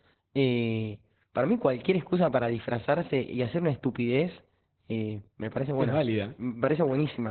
Eh, para mí cualquier excusa para disfrazarse y hacer una estupidez eh, me parece buena. válida. Me parece buenísima,